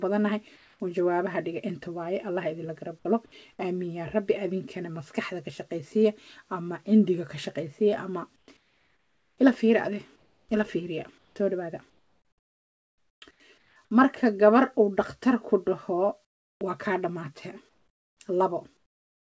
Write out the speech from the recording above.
badanahay uun jawaabaha dhiga inta waaye allaha idinla garab galo aamiin yaa rabbi adinkana maskaxda ka shaqaysiiya ama cindiga ka shaqaysiiya ama ila fiiri ade ila fiiriya soo dhawaada marka gabar uu ku dhaho waa kaa dhammaatee labo